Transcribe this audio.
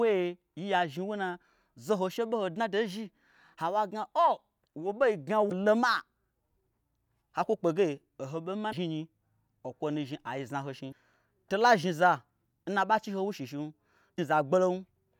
ouwee ya zhni wuna. zoho she ɓoho dnado n zhi hawo aigna o wo ɓei gna wolo ma hakwu kpe ge oho ɓo zhninyi okwo nu zhni ai zna ho shnyi tola zhni za nna ba chi ho wushishim gbolom